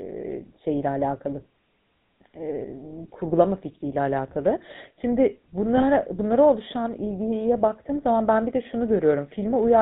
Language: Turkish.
şeyiyle alakalı kurgulama fikriyle alakalı. Şimdi bunlara bunlara oluşan ilgiye baktığım zaman ben bir de şunu görüyorum. Filme